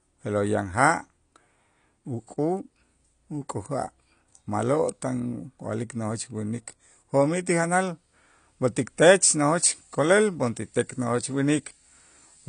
je'lo' yan ja' uk'u' uk'u ja' ma'lo' tan wa'lik nojoch winik jo'mij ti janal b'o'tik tech nojoch ko'lel, b'onti tek nojoch winik